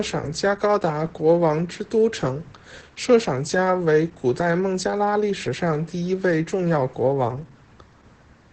赏伽高达王国之都城，设赏伽为古代孟加拉历史上第一位重要国王。